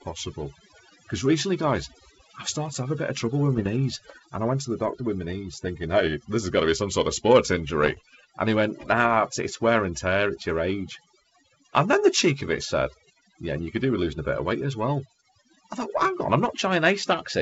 possible because recently guys I've started to have a bit of trouble with my knees. And I went to the doctor with my knees thinking, hey, this has got to be some sort of sports injury. And he went, nah, it's wear and tear, it's your age. And then the cheek of it said, yeah, and you could do with losing a bit of weight as well. I thought, well, hang on, I'm not Giant Haystacks